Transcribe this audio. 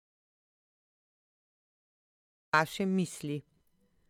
vaše misli.